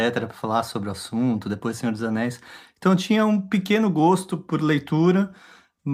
para falar sobre o assunto, depois Senhor dos Anéis. Então tinha um pequeno gosto por leitura,